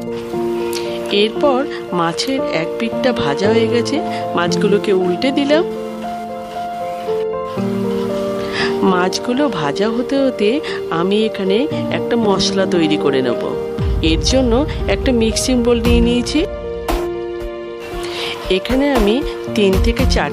এরপর মাছের এক পিঠটা ভাজা হয়ে গেছে মাছগুলোকে উল্টে দিলাম মাছগুলো ভাজা হতে হতে আমি এখানে একটা মশলা তৈরি করে নেব এর জন্য একটা মিক্সিং বোল নিয়ে নিয়েছি এখানে আমি তিন থেকে চার